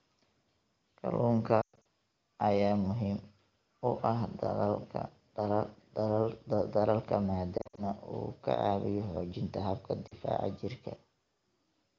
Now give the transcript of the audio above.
Kalluunka ayaa muhiim u ah dhallaanka maadaama uu ka caawiyo xoojinta habka difaaca jirka.